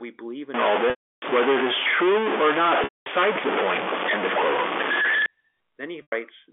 we believe in all this, whether it is true or not besides the point. End of quote. Then he writes,